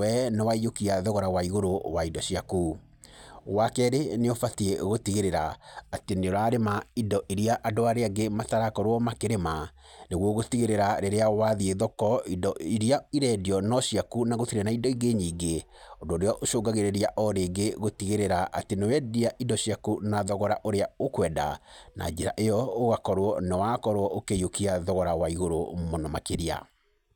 we nĩ wayiukia thogora wa igũrũ wa indo ciaku. Wa keerĩ nĩ ũbatie gutigĩrĩra atĩ nĩurarĩma indo iria andũ arĩa angĩ matarakorwo makĩrĩma, nĩguo gũtigĩrĩra rĩrĩa wathiĩ thoko indo iria irendio no ciaku na gũtirĩ na indo ingĩ nyingĩ. Ũndũ ũrĩa ũcũngagĩrĩria o rĩngĩ gũtigĩrĩra atĩ nĩwendia indo ciaku na thogora ũrĩa ũkwenda. Na njĩra ĩyo ũgakorwo nĩ wakorwo ũkĩyiukia thogora wa ĩgũrũ mũno makĩria.